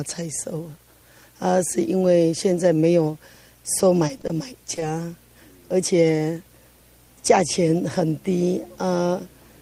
采收，啊，是因为现在没有收买的买家，而且价钱很低，啊。